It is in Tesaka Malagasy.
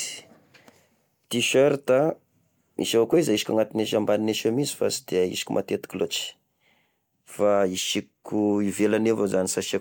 ,t-shirt misy avakoa izy aisiko anaty, aisiko ambanignine e chemise fa sy aisiko matetiky lôtry, fa isiko ivelany evao izany sy asiako